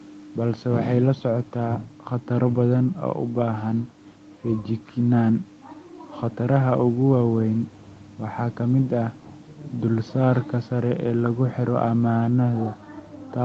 balse waxay la socotaa khataro badan oo u baahan feejignaan. Khataraha ugu waa weyn waxaa ka mid ah dulsaarka sare ee lagu xiro amaahda,